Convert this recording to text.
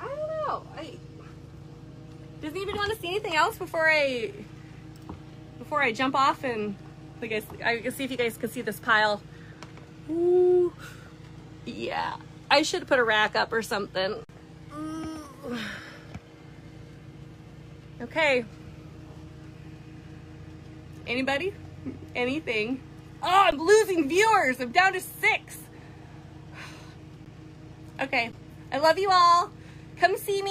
see anything else before I before I jump off and like I, I can see if you guys can see this pile. Ooh, yeah. I should put a rack up or something. Okay. Anybody? Anything? Oh, I'm losing viewers. I'm down to six. Okay. I love you all. Come see